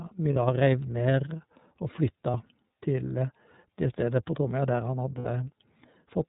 vi da reiv ned og flytta til det stedet på Tromøya der han hadde fått